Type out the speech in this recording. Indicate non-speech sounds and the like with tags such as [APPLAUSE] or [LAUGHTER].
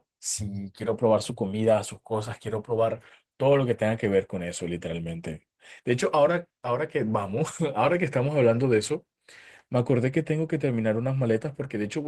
sí, quiero probar su comida, sus cosas, quiero probar todo lo que tenga que ver con eso, literalmente. De hecho, ahora, ahora que vamos, [LAUGHS] ahora que estamos hablando de eso, me acordé que tengo que terminar unas maletas porque de hecho